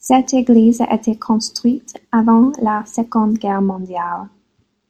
Cette église a été construite avant la Seconde Guerre mondiale.